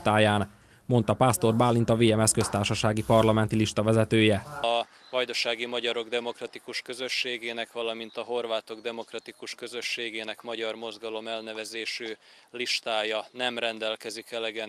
listáján, mondta Pásztor Bálint a VMS köztársasági parlamenti lista vezetője. A vajdasági magyarok demokratikus közösségének, valamint a horvátok demokratikus közösségének magyar mozgalom elnevezésű listája nem rendelkezik elegendő